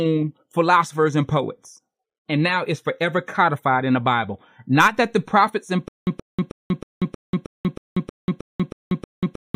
own philosophers and poets, and now it's forever codified in the Bible. Not that the prophets and